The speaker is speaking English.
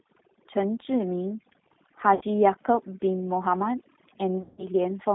Chen Zhiming Haji Ya'Acob Bin Mohamed and Lienfung